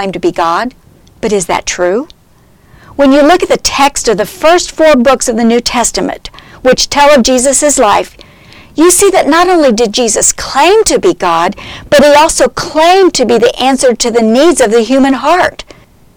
to be God, but is that true? When you look at the text of the first four books of the New Testament, which tell of Jesus' life, you see that not only did Jesus claim to be God, but he also claimed to be the answer to the needs of the human heart